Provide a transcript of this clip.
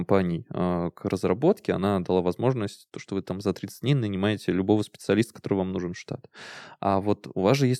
компаний к разработке, она дала возможность, то, что вы там за 30 дней нанимаете любого специалиста, который вам нужен в штат. А вот у вас же есть